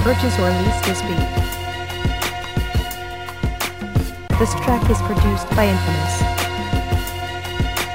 purchase or lease this beat. This track is produced by Infamous.